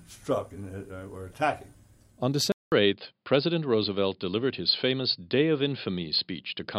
struck and uh, were attacking. On December 8th, President Roosevelt delivered his famous Day of Infamy speech to